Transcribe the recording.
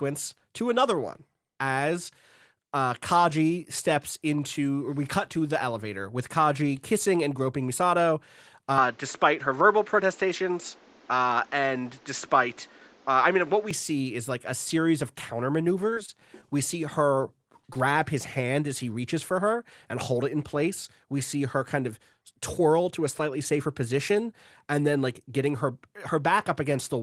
sequence to another one as uh, Kaji steps into, we cut to the elevator with Kaji kissing and groping Misato, uh, despite her verbal protestations, uh, and despite, uh, I mean, what we see is like a series of counter maneuvers. We see her grab his hand as he reaches for her and hold it in place. We see her kind of twirl to a slightly safer position and then like getting her her back up against the